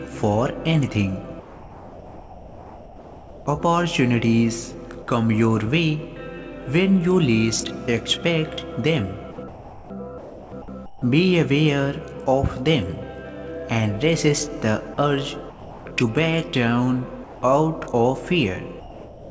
for anything. Opportunities come your way when you least expect them. Be aware of them and resist the urge to back down out of fear.